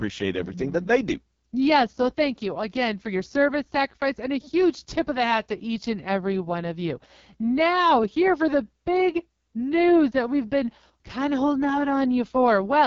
appreciate everything that mm-hmm. they do. Yes, so thank you again for your service, sacrifice, and a huge tip of the hat to each and every one of you. Now, here for the big news that we've been kind of holding out on you for. Well,